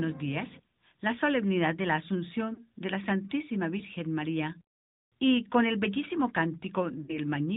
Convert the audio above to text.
unos días la solemnidad de la Asunción de la Santísima Virgen María y con el bellísimo cántico del